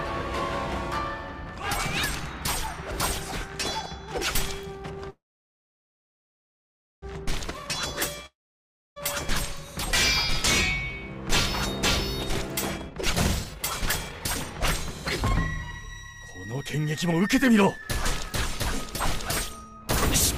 の剣撃も受けてみろ失